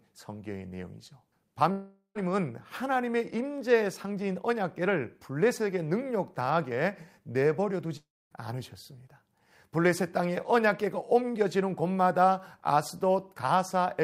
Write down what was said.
성경의 내용이죠. 반면 하나님은 하나님의 임재의 상징인 언약계를 블레셋에게 능력 다하게 내버려 두지 않으셨습니다. 블레셋 땅에 언약계가 옮겨지는 곳마다 아스돗, 가사,